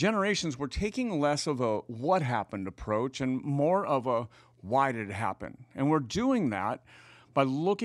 Generations, we're taking less of a what happened approach and more of a why did it happen. And we're doing that by looking